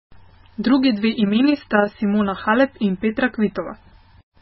Drugi dve imeni sta Simona Halep in Petra Kvitova.